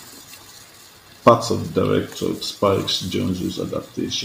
Parts of director Spike Jonze's Adaptation.